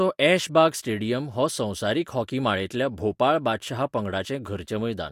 Aishbagh stadium हो संवसारीक hockey माळेंतल्या भोपाळ बादशहा पंगडाचें घरचें मैदान